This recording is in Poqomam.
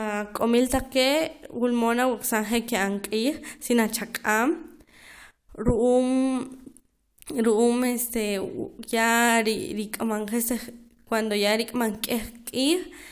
q'omil taqee' wulmood nawaqsaam je' ka'ab' q'iij si nachaq'aam ru'uum ru'uum este ya rik'amam je'sa ccuando ya rik'amam k'eh q'iij